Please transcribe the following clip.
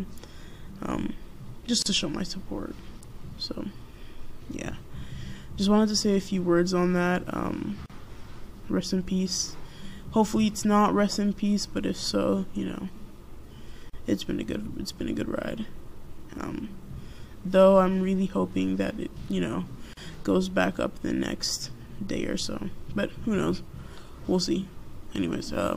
um, just to show my support. So, yeah just wanted to say a few words on that. Um, rest in peace. Hopefully it's not rest in peace, but if so, you know, it's been a good it's been a good ride. Um, though I'm really hoping that it you know goes back up the next day or so, but who knows? We'll see. Anyways, um,